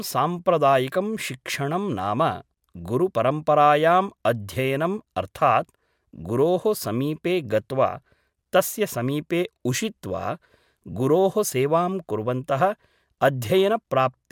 सांप्रदायिकं शिक्षणं नाम गुरुपरम्परायाम् अध्ययनम् अर्थात् गुरुोः समीपे गत्वा तस्य समीपे उषित्वा गुरुोः सेवां कुर्वन्तः अध्ययनप्राप्तिः